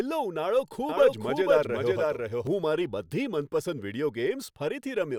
છેલ્લો ઉનાળો ખૂબ જ મજેદાર રહ્યો હતો. હું મારી બધી મનપસંદ વીડિયો ગેમ્સ ફરીથી રમ્યો.